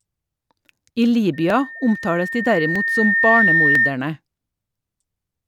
I Libya omtales de derimot som «barnemorderne».